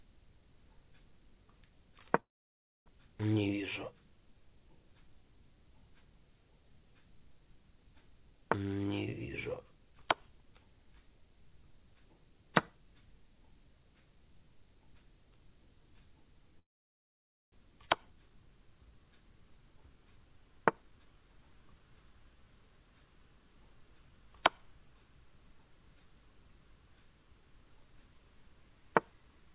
Не вижу.